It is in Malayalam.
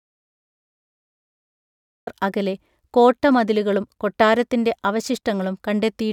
ക്ഷേത്രത്തിൽ അകലെ കോട്ട മതിലുകളും കൊട്ടാരത്തിൻ്റെ അവശിഷ്ടങ്ങളും കണ്ടെത്തിയിട്ടുണ്ട്.